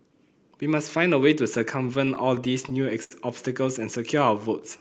we must find a way to circumvent all these new is obstacles and secure our votes